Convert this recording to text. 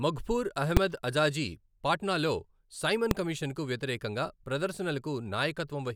మఘ్ఫూర్ అహ్మద్ అజాజీ పాట్నాలో సైమన్ కమిషన్కు వ్యతిరేకంగా ప్రదర్శనలకు నాయకత్వం